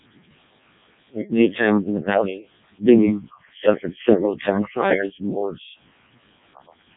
Like many towns in the valley, Bingen suffered several town fires and wars.